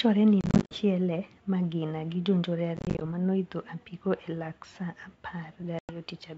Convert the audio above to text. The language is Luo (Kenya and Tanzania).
Wachore ni nochiele magina gi jonjore ariyo manoidho apiko elak saa apar gariyo tich